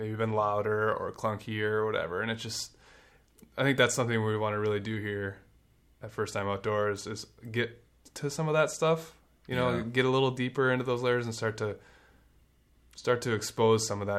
maybe been louder or clunkier or whatever. And it's just, I think that's something we want to really do here at First Time Outdoors is get to some of that stuff, you know, yeah. get a little deeper into those layers and start to start to expose some of